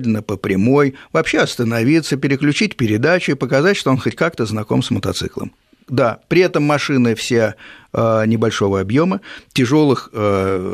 по прямой, вообще остановиться, переключить передачу и показать, что он хоть как-то знаком с мотоциклом. Да, при этом машины все э, небольшого объема, тяжелых и,